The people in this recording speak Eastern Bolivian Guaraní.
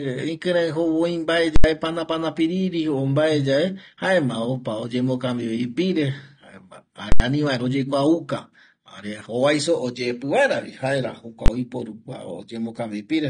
ikirei jou oi mbaeyae panapana piri o mbaeyae jaema opa ipire oyembocambio ipire jare ani vaera oye kuauka jare jovaisogui oyepi vaeravi jaera jokua oiporu oyembocambio ipire